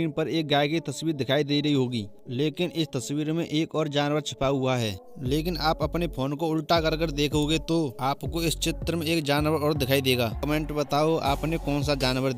पर एक गाय की तस्वीर दिखाई दे रही होगी लेकिन इस तस्वीर में एक और जानवर छिपा हुआ है लेकिन आप अपने फोन को उल्टा कर कर देखोगे तो आपको इस चित्र में एक जानवर और दिखाई देगा कमेंट बताओ आपने कौन सा जानवर